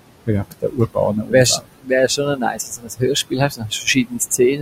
belebten urbanen Umfeld. Wäre schon nice, wenn du ein Hörspiel hast, dann hast du verschiedene Szenen